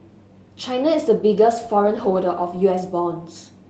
China is the biggest foreign holder of U S bonds